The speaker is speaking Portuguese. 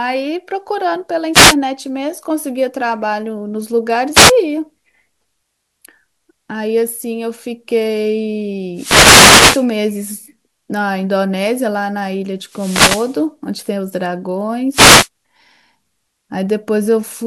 Aí, procurando pela internet mesmo, conseguia trabalho nos lugares e ia. Aí assim eu fiquei oito meses na Indonésia, lá na ilha de Komodo, onde tem os dragões. Aí depois eu